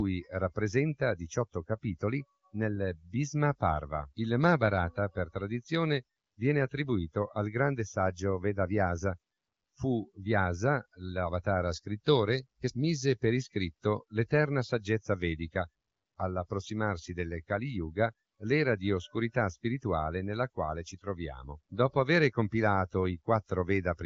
rappresenta 18 capitoli nel Bhisma Parva. Il Mahabharata, per tradizione, viene attribuito al grande saggio Veda Vyasa. Fu Vyasa, l'avatara scrittore, che mise per iscritto l'eterna saggezza vedica, all'approssimarsi delle Kali Yuga, l'era di oscurità spirituale nella quale ci troviamo. Dopo aver compilato i quattro Veda